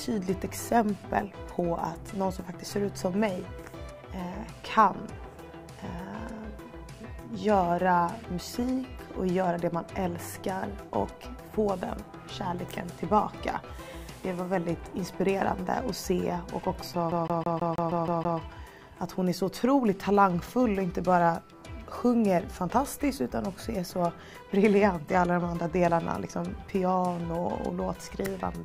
tydligt exempel på att någon som faktiskt ser ut som mig eh, kan eh, göra musik och göra det man älskar och få den kärleken tillbaka. Det var väldigt inspirerande att se och också att hon är så otroligt talangfull och inte bara sjunger fantastiskt utan också är så briljant i alla de andra delarna, liksom piano och låtskrivande.